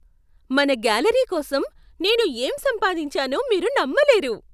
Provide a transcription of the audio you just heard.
మన గ్యాలరీ కోసం నేను ఏం సంపాదించానో మీరు నమ్మలేరు!